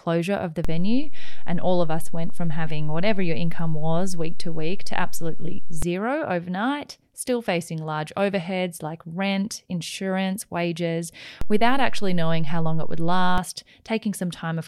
closure of the venue, and all of us went from having whatever your income was week to week to absolutely zero overnight still facing large overheads like rent, insurance, wages, without actually knowing how long it would last, taking some time, of